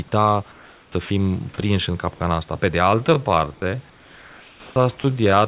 evita să fim prinși în capcana asta. Pe de altă parte, s-a studiat